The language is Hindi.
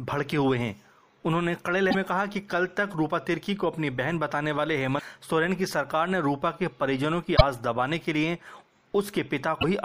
भड़के हुए हैं उन्होंने कड़े में कहा कि कल तक रूपा तिर्की को अपनी बहन बताने वाले हेमंत सोरेन की सरकार ने रूपा के परिजनों की आवाज़ दबाने के लिए उसके पिता ही